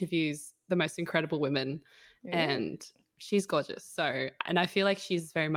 interviews the most incredible women yeah. and she's gorgeous. So, and I feel like she's very